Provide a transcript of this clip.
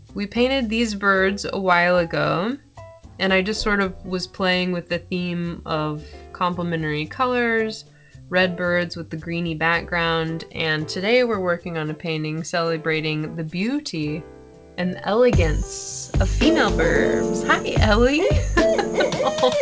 We painted these birds a while ago, and I just sort of was playing with the theme of complementary colors, red birds with the greeny background, and today we're working on a painting celebrating the beauty and elegance of female verbs. Hi, Ellie. oh,